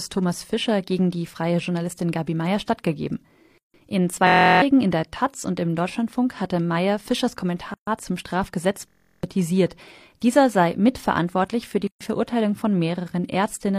Thomas Fischer gegen die freie Journalistin Gabi Meyer stattgegeben. In zwei Beiträgen in der Taz und im Deutschlandfunk hatte Meyer Fischers Kommentar zum Strafgesetzbuch kritisiert. Dieser sei mitverantwortlich für die Verurteilung von mehreren Ärztinnen